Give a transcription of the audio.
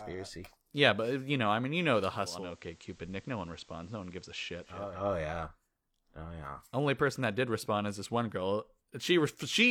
Conspiracy. Yeah, but you know, I mean, you know the hustle on OK Cupid, Nick. No one responds. No one gives a shit. Oh yeah, oh yeah. Only person that did respond is this one girl. She re- she